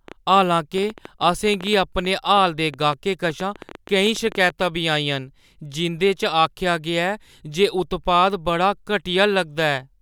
हालां-के, असें गी अपने हाल दे गाह्कें कशा केईं शकैतां बी आइयां न जिं 'दे च आखेआ गेआ ऐ जे उत्पाद बड़ा घटिया लगदा ऐ।